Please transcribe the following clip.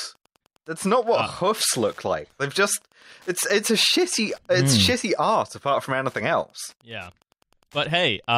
That's not what uh, hoofs look like. They've just it's it's a shitty it's mm. shitty art apart from anything else. Yeah. But hey,